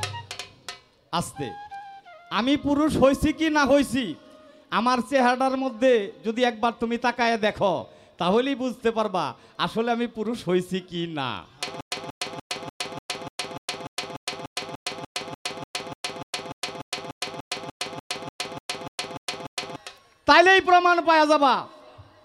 আসতে আমি পুরুষ হয়েছি কি না হয়েছি আমার চেহারার মধ্যে যদি একবার তুমি তাকায় দেখো তাহলেই বুঝতে পারবা আসলে আমি পুরুষ হয়েছি কি না তাইলেই প্রমাণ পাওয়া যাবা